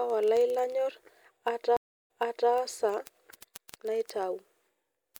lai lanyor ataasa naitau